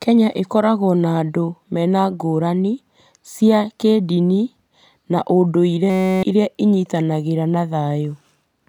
Kenya ĩkoragwo na andũ mena ngũrani cia kĩndini na ũndũire iria inyitanagĩra na thayũ.